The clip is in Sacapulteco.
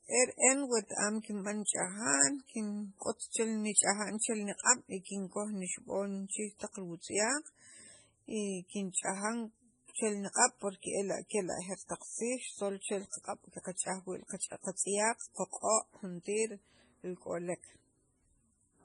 e re'en wet- am kinb'an nich'aja'n kinq'ut nich'aja'n chel niq'ab' kinkoj nixib'on chi riij taq wutz'yaq y kinch'ajan chel niq'ab' porqe kela' ajeer taq tziij sol chel qaq'ab' qach'aj wii' li qatz'yaq, li qoq'o' juntir li k'olek